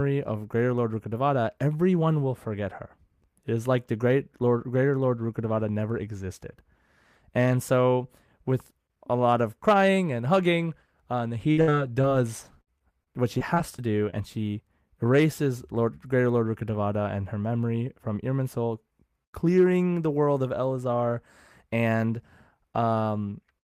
of Greater Lord Rukkhadevata, everyone will forget her. It is like the great Lord, Greater Lord Rukkhadevata never existed. And so, with a lot of crying and hugging, uh, Nahida does what she has to do, and she erases Lord, Greater Lord Rukkhadevata and her memory from Irminsul, clearing the world of Eleazar and um,